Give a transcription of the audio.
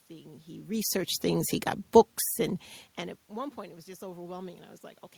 everything, he researched things, he got books, and, and at one point it was just overwhelming. And I was like, okay,